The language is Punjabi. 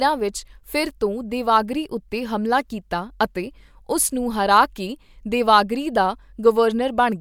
ਵਿੱਚ ਫਿਰ ਤੋਂ ਦੇ ਵਗਿਰੀ ਉੱਤੇ ਹਮਲਾ ਕੀਤਾ ਅਤੇ ਉਸ ਨੂੰ ਹਰਾ ਕੇ ਦੇ ਵਗਿਰੀ ਦਾ ਗਵਰਨਰ ਬਣ